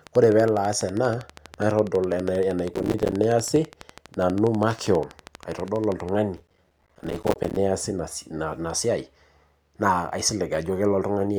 ore pee elo aas Ena, matodol enaikoni teneasi, nanu makewon aitodol iltung'ani, enaiko teneasi ina siai, naa asilig ajo kelo oltungani